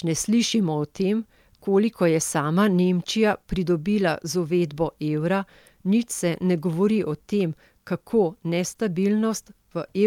ne slišimo o tem, koliko je sama Nemčija pridobila z uvedbo evra, nič se ne govori o tem, kako nestabilnost v